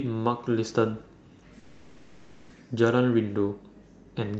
Mugliston Jalan Rindu and